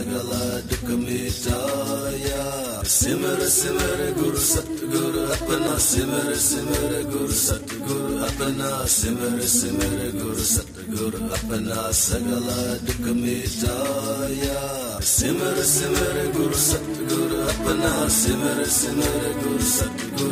Sagala Dukamitaya Simmer Simmer Guru Sat Guru Apana Simar Simar Guru Sat Guru Apana Simar Simar Guru Sat Guru Apana Sagala Dukamitaya Simmer Simmer Guru Sat Guru Apana Simmer Simmer Guru Sat